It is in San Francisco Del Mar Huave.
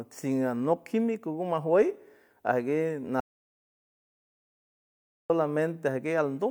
nasin anok kimin majweyajgue solamente aquel andul